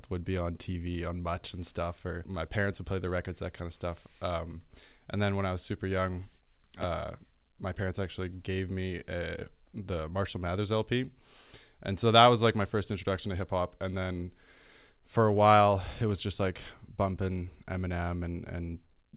would be on TV on Much and stuff, or my parents would play their records, that kind of stuff. Um, and then when I was super young, uh, my parents actually gave me a, uh, the Marshall Mathers LP, and so that was like my first introduction to hip hop. And then for a while, it was just like bumping Eminem and and